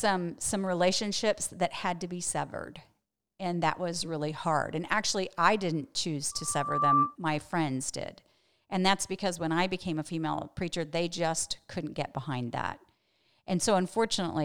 some some relationships that had to be severed and that was really hard and actually i didn't choose to sever them my friends did and that's because when i became a female preacher they just couldn't get behind that and so unfortunately